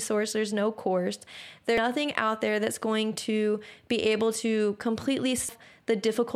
resource. There's no course. There's nothing out there that's going to be able to completely solve the difficulties